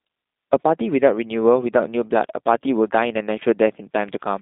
a party without renewal without new blood a party will die in a natural death in time to come